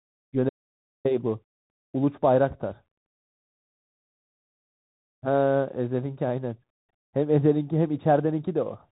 Yönetmeni şey bu. Uluç Bayraktar. Ha Ezel'inki aynen. Hem Ezel'inki hem içerideninki de o.